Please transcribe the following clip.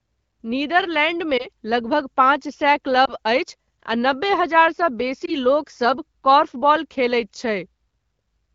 नीदरलैन्डमे लगभग पाँच सए क्लब अछि आ नबे हजार सँ बेसी लोकसब कोर्फबॉल खेलैत छै।